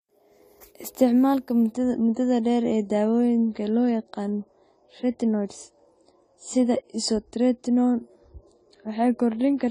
Isticmaalka muddada dheer ee daawooyinka loo yaqaan retinoids (sida isotretinoin) waxay kordhin